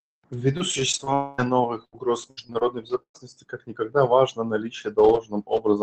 Ввиду существования новых угроз международной безопасности как никогда важно наличие должным образом